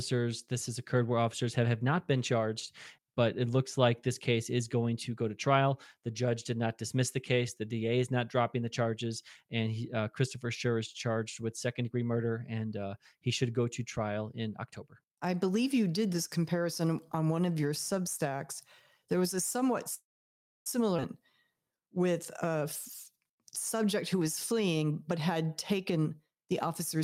officers this has occurred where officers have, have not been charged. But it looks like this case is going to go to trial. The judge did not dismiss the case. The DA is not dropping the charges, and he, uh, Christopher Schurr is charged with second degree murder, and uh, he should go to trial in October. I believe you did this comparison on one of your Substacks. There was a somewhat similar incident with a. Uh, subject who was fleeing but had taken the officer's